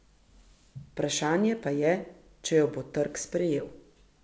Vprašanje pa je, če jo bo trg sprejel.